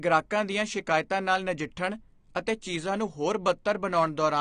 ਗ੍ਰਾਹਕਾਂ ਦੀਆਂ ਸ਼ਿਕਾਇਤਾਂ ਨਾਲ ਨਜਿੱਠਣ ਅਤੇ ਚੀਜ਼ਾਂ ਨੂੰ ਹੋਰ ਬਦਤਰ ਬਣਾਉਣ ਦੌਰਾਨ